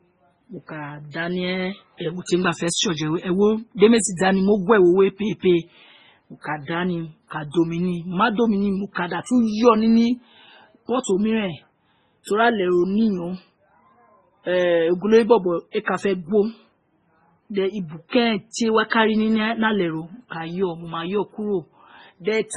ino ka dani ewo re mi gba fe se oje we, de mee si da ni mo gue ewo we pere mo ka dani, mo ka da omi ni mo ma da omi ni ka da tu yo nini pot omiren teri ate ro iyonghan ogolo we bobo ee ka rini ale ro wo ka yo, wo ma yo kuri